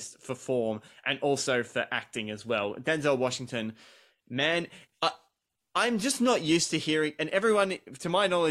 for form and also for acting as well. Denzel Washington, man, I, I'm just not used to hearing, and everyone, to my knowledge